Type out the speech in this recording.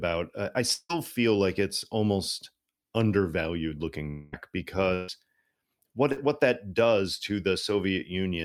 about. I still feel like it's almost undervalued looking back because what it, what that does to the Soviet Union.